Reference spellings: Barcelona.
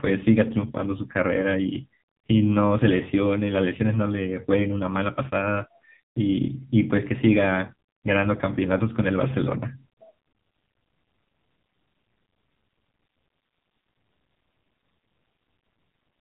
pues siga triunfando su carrera y, y no se lesione, las lesiones no le jueguen una mala pasada y, y pues que siga ganando campeonatos con el Barcelona.